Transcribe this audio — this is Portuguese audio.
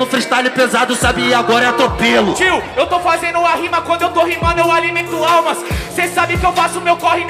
no freestyle pesado, sabe? E agora é atropelo. Tio, eu tô fazendo a rima. Quando eu tô rimando, eu alimento almas. Cê sabe que eu faço meu corre